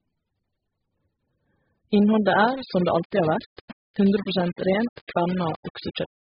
Innholdet er, som det alltid har vært , hundre prosent rent, kverna oksekjøtt